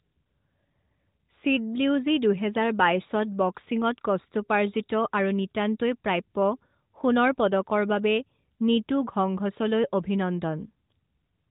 CWG দুহেজাৰ বাইছত বক্সিঙত কষ্টোপাৰ্জিত আৰু নিতান্তই প্ৰাপ্য সোণৰ পদকৰ বাবে নীতু ঘংঘছলৈ অভিনন্দন।